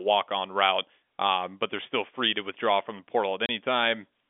walk on route. Um, but they're still free to withdraw from the portal at any time